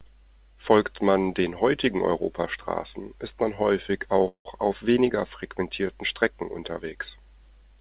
Folgt man den heutigen Europastraßen, ist man häufig auch auf weniger frequentierten Strecken unterwegs.